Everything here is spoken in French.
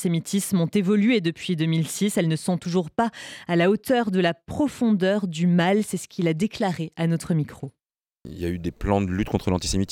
l'antisémitisme ont évolué depuis 2006, elles ne sont toujours pas à la hauteur de la profondeur du mal, c'est ce qu'il a déclaré à notre micro. Il y a eu des plans de lutte contre l'antisémitisme,